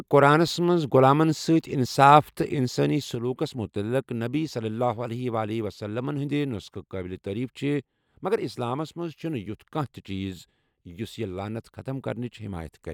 قرآنس منٛز غۄلامن سۭتۍ اِنصاف تہٕ انسٲنی سلوٗکس مُتعلق نبی صلی اللہ علیہ وسلمٕن ہندِ نو٘سخہٕ قٲبلِ تٲریف چھِ، مگر اسلامس منٛز چھِنہٕ یُتھ کانٛہہ تہٕ چیٖز ہُس یہِ لعنت ختم کرنٕچ حمایت